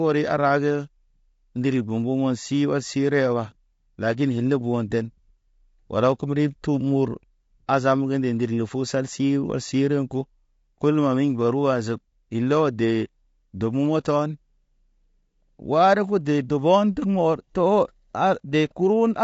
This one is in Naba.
a rage. Ndiri buŋgug wen si wad si rewa, lagin hile ɓo ḛten. Walaw komrid tu mur, azam ge nde ndir le fu sal si u si renko. Kulu mamig baru azek, ilɔ de domu mɔtɔn. War fu de dobon te mɔr to ar de ku. Kurun a